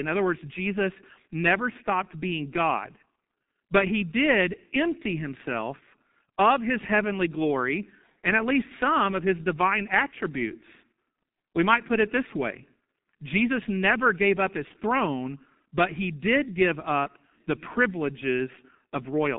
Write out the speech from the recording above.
In other words, Jesus never stopped being God, but he did empty himself of his heavenly glory and at least some of his divine attributes. We might put it this way Jesus never gave up his throne, but he did give up the privileges of